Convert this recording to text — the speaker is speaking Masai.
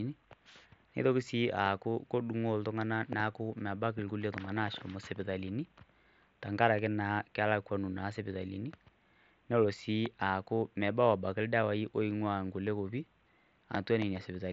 neitoki sii aku kedungoo ltunganak pemepuo sipitalini amu kelakuanu naa sipitalini, nelo si metaa mebau ldawai oingua atua ina sipitali,